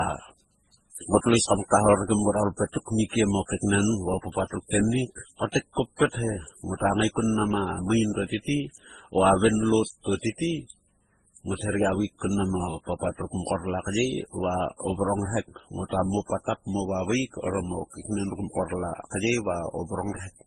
Tlua-ngot lo is kam kta horgem ngroaro ipetik kmikiem o keknen va o papat ruk tennak. ko tek koppet he. Ngota ngae kun mnam oi maein to tete. o. a venloot to tete. nojot her gia vaik kun mnam o papat ruk mkor lakyei va o vrong rhek. Ngota mo patap mo va vaik orom o keknen ruk mkor lakyei. va o vrongrhek.